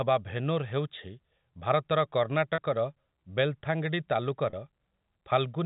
ଭେନୂର ହେଉଛି ଭାରତର କର୍ଣ୍ଣାଟକର ବେଲଥାଙ୍ଗାଡ଼ି ତାଲୁକର ଫାଲ୍‌ଗୁନି